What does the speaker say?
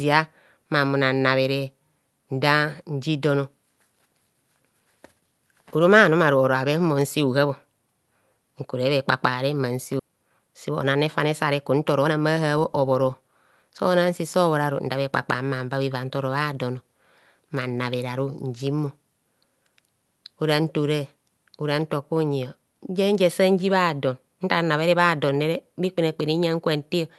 nzia mmamunanabhere nda nyidon lrom anum ara oro habhe humo nse hohabho nkure bhekpakpa re mmanse esebho ona refene sareku ntoro nan bhahabho obhoro so nang se so bhlro nda bhekpa kpa mman ba bheva ntoro ora ntoku onyi njenje sanji bha don ntan nabhere bhadon bhekpena kpene uyang kwan te